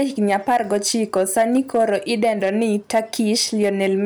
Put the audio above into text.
jahigni 19 sani koro idendo ni ' Turkish Lionel